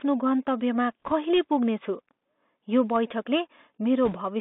गन्तव्यमा कहिले पुग्नेछु? यो बैठकले मेरो भविष्य